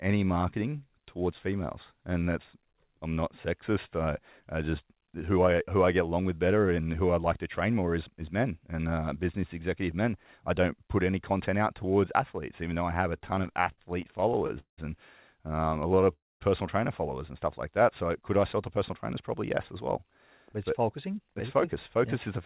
any marketing towards females, and that's I'm not sexist. I, I just who I who I get along with better and who I'd like to train more is, is men and uh, business executive men. I don't put any content out towards athletes, even though I have a ton of athlete followers and um, a lot of personal trainer followers and stuff like that. So could I sell to personal trainers? Probably yes as well it's but focusing. It's focus. Focus yeah. is the